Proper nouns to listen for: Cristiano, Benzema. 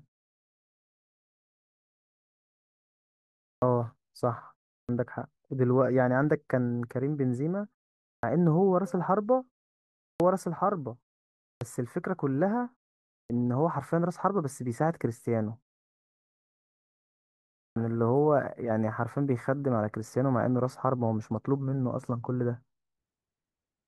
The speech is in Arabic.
اه صح عندك حق دلوقتي يعني عندك كان كريم بنزيما مع ان هو راس الحربة هو راس الحربة بس الفكرة كلها ان هو حرفيا راس حربة بس بيساعد كريستيانو كان اللي هو يعني حرفيا بيخدم على كريستيانو مع انه راس حربة هو مش مطلوب منه اصلا كل ده